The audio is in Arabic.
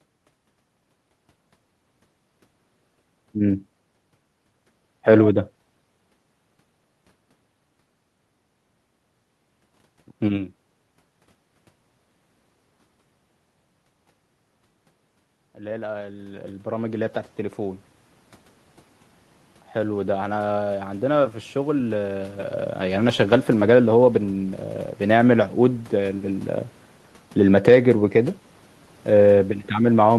أمم. حلو ده اللي هي ال- ال- البرامج اللي هي بتاعت التليفون حلو ده انا عندنا في الشغل آه، يعني انا شغال في المجال اللي هو بن آه، بنعمل عقود آه، لل- للمتاجر وكده آه، بنتعامل معاهم